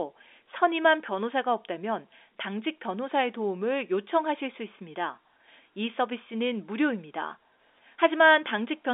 선임한 변호사가 없다면 당직 변호사의 도움을 요청하실 수 있습니다. 이 서비스는 무료입니다. 하지만 당직